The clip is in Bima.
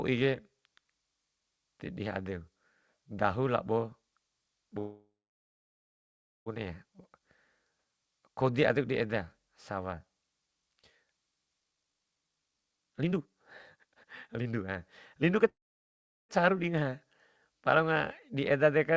toike, tidihi adem, dahu labo buneya, kodi adeku di eda sawa. Lindu lindu ha lindu ka caru di ngaha, pala wunga dieda dekare